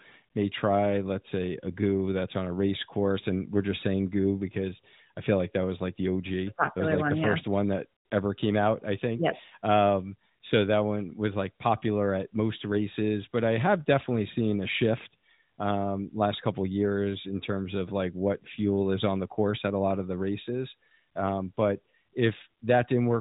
may try, let's say, a goo that's on a race course, and we're just saying goo because I feel like that was like the OG. that was like one, the yeah. first one that ever came out, I think. Yep. Um, so that one was like popular at most races, but I have definitely seen a shift um, last couple years in terms of like what fuel is on the course at a lot of the races. Um, but if that didn't work